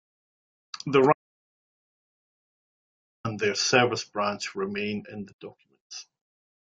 The ranks and their service branch remain in the documents.